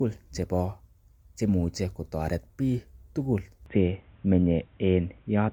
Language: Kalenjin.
che imuche kotoret biik tugul chemenye en yoton.